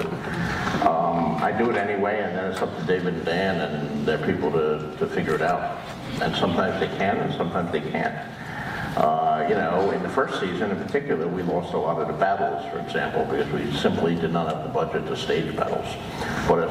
it. Um, I do it anyway, and then it's up to David and Dan and their people to, to figure it out. And sometimes they can, and sometimes they can't you know, in the first season in particular, we lost a lot of the battles, for example, because we simply did not have the budget to stage battles. But